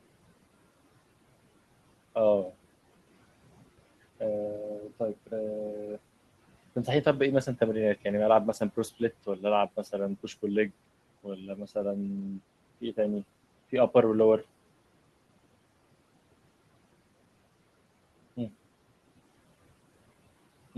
اه آه، طيب آه، تنصحني طب بايه مثلا تمرينات يعني العب مثلا برو سبليت ولا العب مثلا بوش بول ليج ولا مثلا في ايه تاني في ابر ولور مم،